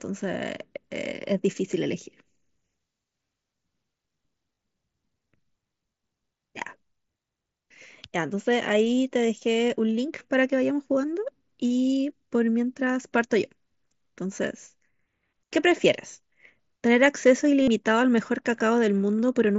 entonces eh, es difícil elegir. Ya. Ya, entonces ahí te dejé un link para que vayamos jugando y por mientras parto yo. Entonces, ¿qué prefieres? ¿Tener acceso ilimitado al mejor cacao del mundo, pero